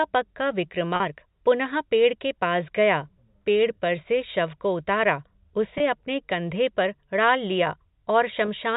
पक्का विक्रमार्क, पुनः पेड़ के पास गया, पेड़ पर से शव को उतारा, उसे अपने कंधे पर ड़ाल लिया, और शमशान